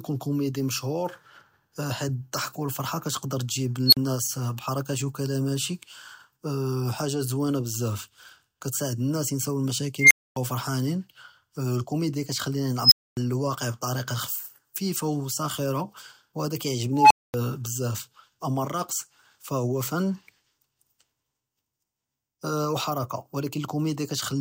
קומדי משחור חית אלדהכ ואלפרחה כתכדר תיג'יב אלנאס בח'רטי ועלאמתי חאג'את זוינה בזאף כנאסעד אלנאס ינסאו אלמושאכיל פארחאנין, אלקומידיה כתכליני נאעבר עלא אלוואקיע בטאריקה חפיקה וסאחרה וחדאשי כיעג'בני זאף, אמה אלרקצ פהו פנ וחרקה, אמה אלקומידיה כתכלכ